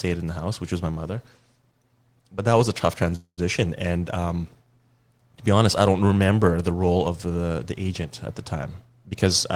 stayed in the house, which was my mother. But that was a tough transition. And um, to be honest, I don't remember the role of the, the agent at the time because I